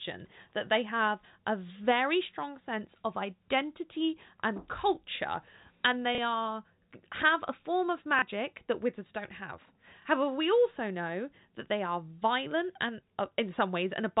that they have a very strong sense of identity and culture, and they are have a form of magic that wizards don't have. However, we also know that they are violent and uh, in some ways and